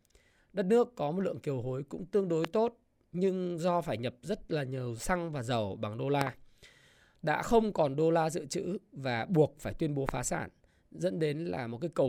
Đất nước có một lượng kiều hối cũng tương đối tốt nhưng do phải nhập rất là nhiều xăng và dầu bằng đô la đã không còn đô la dự trữ và buộc phải tuyên bố phá sản dẫn đến là một cái cầu